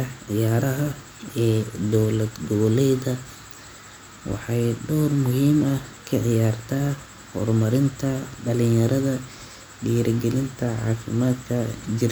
ciyaaraha ee dowlad-goboleedyada waxay door muhiim ah ka ciyaartaa horumarinta dhalinyarada, dhiirrigelinta caafimaadka